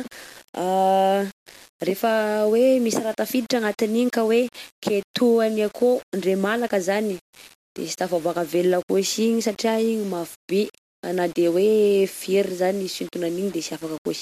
anh rehefa hoe misy raha tafiditra agnatin'iny ka hoe ketohany akao, indray malaka zany de sy tafavoaka velona akao si igny satria igny mafy bi na de hoe vy ary zany ny hisintona an'igny de sy afaka koa